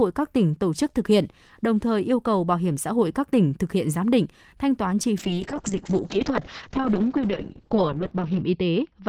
hội các tỉnh tổ chức thực hiện, đồng thời yêu cầu Bảo hiểm xã hội các tỉnh thực hiện giám định, thanh toán chi phí các dịch vụ kỹ thuật theo đúng quy định của Luật Bảo hiểm y tế và